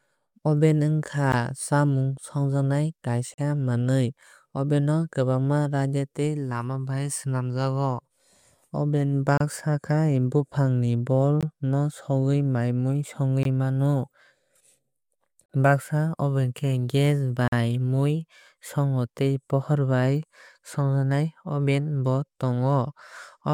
Oven wngkha chamung songjaknai kaaisa manwui. Oven kwbangma raida tei lama bai swnamjago. Oven bagsa khai bofang ni bol no sagui mai mui songui mano. Bagsa oven khe gas bai mui songo tei pohor bai songjaknai oven bo tongo.